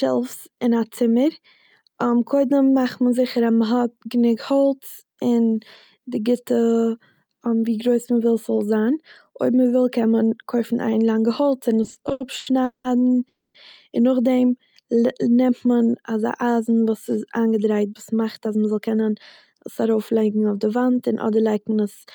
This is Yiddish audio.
שעלווס אין א צומער? קודם מאכט מען זיכער אז מ'האט גענוג האלץ, און די גוטע- ווי גרויס מ'וויל ס'זאל זיין, אויב מ'וויל קען מען טרעפן איין לאנגע האלץ און עס אפשניידן, און נאכדעם נעמט מען אזא לאנגע אייזן וואס איז איינגעדרייט, מ'זאל עס ארויפקלעבן אויף די וואנט, און אדער לייגט מען עס-